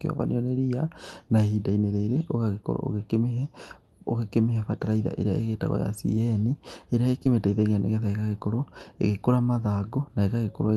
ĩkĩhobanio nĩ ria. Na ihinda-inĩ rĩrĩ ũgagĩkorwo ũgĩkĩmĩhe, ũgakĩmĩhe bataraitha ĩrĩa ĩgĩtagwo ya CAN, ĩrĩa ĩkĩmĩteithagia, nĩgetha ĩgagĩkorwo ĩgĩkũra mathangũ, na ĩgagĩkorwo